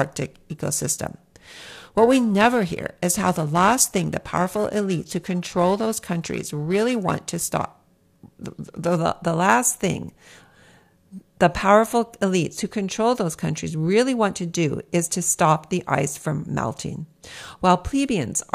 Arctic ecosystem. What we never hear is how the last thing the powerful elites who control those countries really want to stop the, the, the last thing the powerful elites who control those countries really want to do is to stop the ice from melting. While plebeians